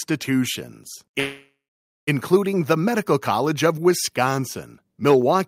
institutions, including the Medical College of Wisconsin, Milwaukee